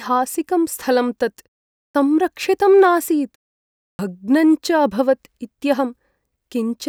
ऐतिहासिकं स्थलं तत् संरक्षितं नासीत्, भग्नञ्च अभवत् इत्यहं किञ्चित्